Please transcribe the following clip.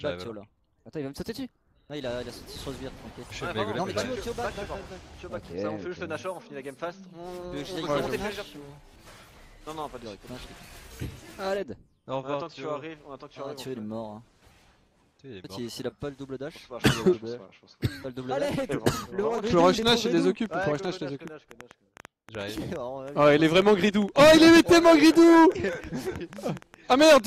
là. Attends, il va me sauter dessus Ah il a, sauté sur le Sbire, tranquille. Je non, mais tu tu back, back. on fait juste le on finit la game fast. On Non, non, pas direct. Ah, l'aide. On attend que tu arrives, on attend que tu ah, arrives. Tio, il mort. Hein. S'il a pas le double dash, pas le double rush Nash il les occupe. rush les J'arrive. Oh, oh, il est vraiment gridou. Oh, il est tellement gridou Ah merde,